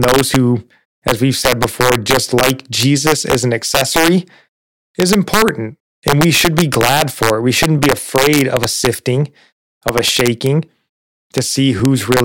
those who, as we've said before, just like Jesus as an accessory is important. And we should be glad for it. We shouldn't be afraid of a sifting, of a shaking to see who's